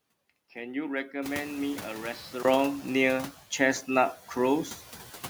can you recommend me a restaurant near Chestnut Close